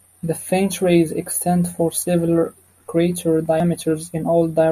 The faint rays extend for several crater diameters in all